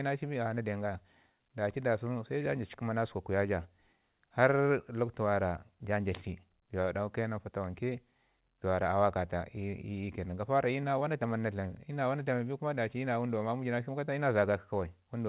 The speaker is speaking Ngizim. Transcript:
na ci bi na den ga da ci da sunu sai jaci kəma na sukwakwiya ja har lakwtu wa can ja tli bee dawu ke nan fatawanke bee wara a wakata i iyu ke nan. Gafa iyu na wana dlaman nan, na dlami i na wana bin daci mamau cu nakshi i makaranta iyu na zəgakshi kawai wunduwa